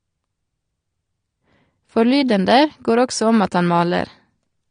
Forlydender går også om at han maler.